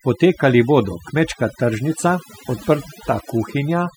Potekali bodo kmečka tržnica, odprta kuhinja,